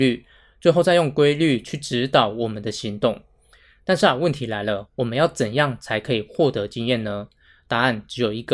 律，最后再用规律去指导我们的行动。但是啊，问题来了，我们要怎样才可以获得经验呢？答案只有一